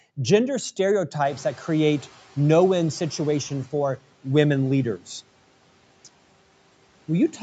gender stereotypes that create no win situation for women leaders. Will you talk